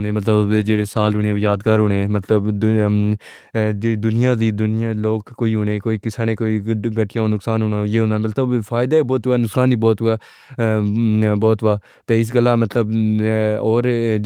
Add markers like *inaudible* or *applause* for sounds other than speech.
*unintelligible* دیر سال ہونے یادگار ہونے مطلب دنیا دی دنیا لوک کوئی ہونے کوئی کسان ہے، کوئی نہ ہو نقصان ہونا یہ مطلب فائدہ بہت ہوا، نقصان بہت ہوا بہت ہوا تے اس گلا مطلب اور